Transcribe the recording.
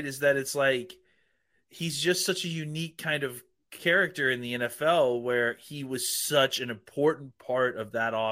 Is that it's like he's just such a unique kind of character in the NFL where he was such an important part of that